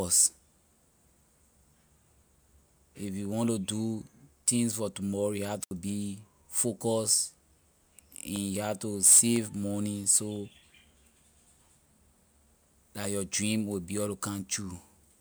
if you want to do things for tomorrow you have be focus and you have to save money so la your dream will be able to come through.